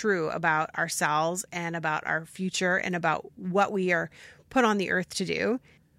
true about ourselves and about our future and about what we are put on the earth to do,